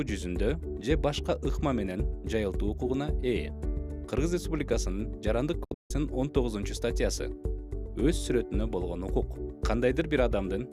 жүзүндө же башка ыкма менен жайылтуу укугуна ээ кыргыз республикасынын жарандык кодексинин он тогузунчу статьясы өз сүрөтүнө болгон укук кандайдыр бир адамдын